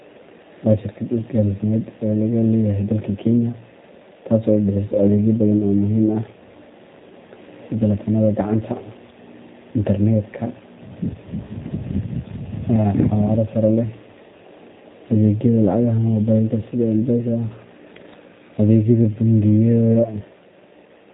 waa shirkad isgaarsiineed oo laga leeyahay dalka Kenya, taas oo bixisa adeegyo badan oo muhiim ah sida taleefannada gacanta, internet-ka xawaaraha sare leh, adeegyada lacagaha moobilka sida M-Pesa, adeegyada bangiyada,